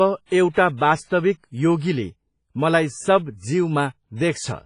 एउटा वास्तविक योगीले मलाई सब जीवमा देख्छ।